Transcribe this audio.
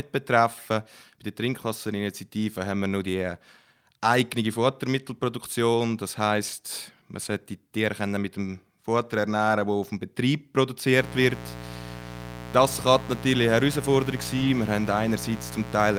betreffen. Bei der Trinkwasserinitiative haben wir nur die eigene Futtermittelproduktion, das heißt, man sollte die Tiere mit dem Futter ernähren, das auf dem Betrieb produziert wird. Das kann natürlich eine Herausforderung sein. Wir haben einerseits zum Teil